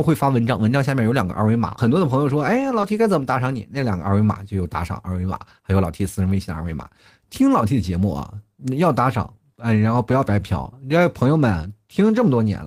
会发文章，文章下面有两个二维码。很多的朋友说，哎呀，老 T 该怎么打赏你？那两个二维码就有打赏二维码，还有老 T 私人微信二维码。听老 T 的节目啊，要打赏，哎，然后不要白嫖。因为朋友们听这么多年